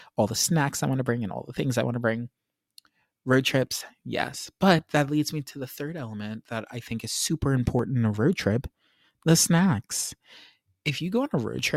all the snacks I want to bring and all the things I want to bring. Road trips, yes. But that leads me to the third element that I think is super important in a road trip the snacks. If you go on a road